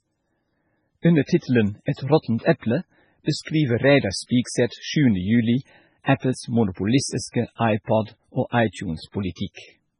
Under tittelen «Et råttent eple» beskriver Reidar Spigseth 7. juli Apples monopolistiske iPod- og iTunes-politikk.